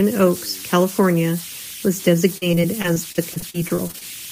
Oaks, California, was designated as the cathedral.